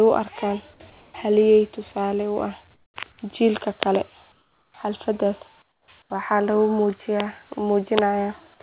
u arkaan halyey tusaale u ah jiilka kale xafladdaas waxaa lagu muujinayaa